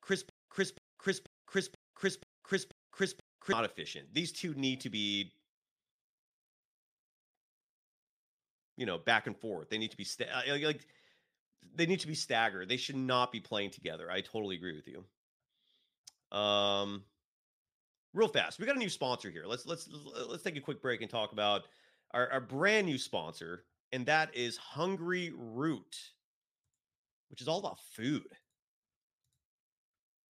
not efficient. These two need to be, you know, back and forth. They need to be uh, like they need to be staggered. They should not be playing together. I totally agree with you. Um, real fast, we got a new sponsor here. Let's let's let's take a quick break and talk about our, our brand new sponsor, and that is Hungry Root, which is all about food.